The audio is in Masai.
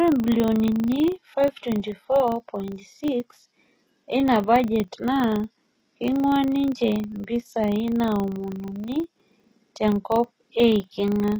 ore bilionini 524.6 eina bajet naa keing'uaa ninje mpisai naomonuni tenkop eiking'a